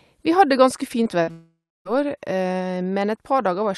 Vi hadde ganske fint vær år, men et par dager var